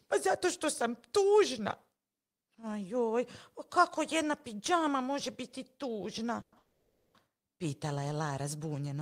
Pa zato što sam tužna. Ajoj, kako jedna pijama može biti tužna? Pitala je Lara zbunjeno.